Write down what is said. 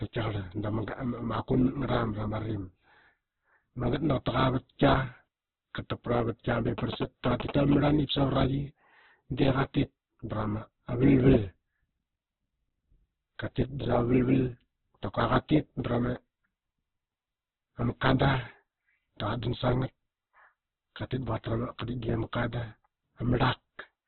kunmat ngara mra ma rim. Magat nani qataqa vatki, ka tak oprama vatki ba ip pasrsat da qa tit tama marlan ip savra qi de qatit ba ra ma valval. Katit ba ra m. a valval da kua qatit ba ra ma ama kanda da katdan snagat katit ba qatra ma ka dikdik ama kanda ama arlak